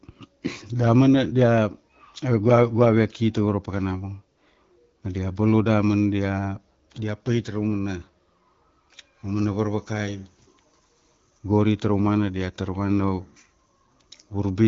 Damana dia, ave, go ave go ave ki tago ra pakana bung, ma dia bolo damana. Dia pait ra umana, aumana varvakai, gori taraumana diatar vana vurbit